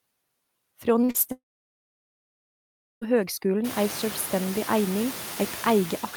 Frå neste høgskulen ei sjølvstendig eining, eit eige